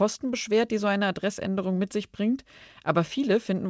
Kosten beschwert, die so eine Adressänderung mit sich bringt. Aber viele finden